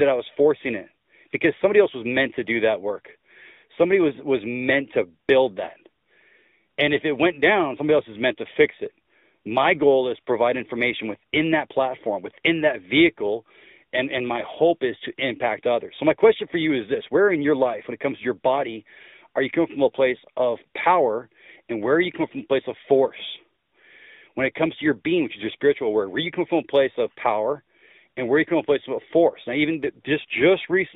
that I was forcing it because somebody else was meant to do that work. Somebody was, was meant to build that. And if it went down, somebody else is meant to fix it. My goal is provide information within that platform, within that vehicle, and, and my hope is to impact others. So my question for you is this: where in your life, when it comes to your body, are you coming from a place of power and where are you coming from a place of force? When it comes to your being, which is your spiritual word, where you come from a place of power and where you come from a place of force. Now, even just just recently,